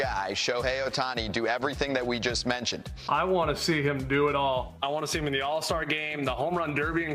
guy, Shohei Ohtani, do everything that we just mentioned? I want to see him do it all. I want to see him in the All Star game, the Home Run Derby in